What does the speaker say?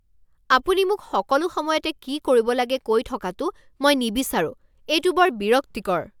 আপুনি মোক সকলো সময়তে কি কৰিব লাগে কৈ থকাটো মই নিবিচাৰোঁ। এইটো বৰ বিৰক্তিকৰ।